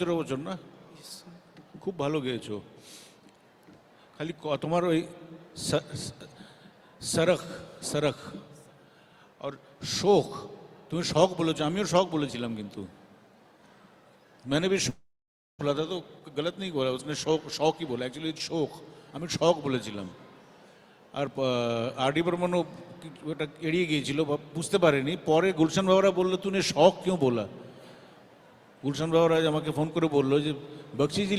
সতেরো বছর না খুব ভালো গেয়েছো খালি তোমার ওই সরখ সরখ আর শোক তুমি শখ বলেছো আমিও শখ বলেছিলাম কিন্তু মানে ভি বলা তো গলত নেই বলা উসনে শখ শখই বলে বলা অ্যাকচুয়ালি শোক আমি শখ বলেছিলাম আর আর ডি বর্মনও ওটা এড়িয়ে গিয়েছিল বুঝতে পারেনি পরে গুলশান বাবারা বললো তুমি শখ কেউ বলা গুলশান বাবা আজ আমাকে ফোন করে বললো যে বক্সিজি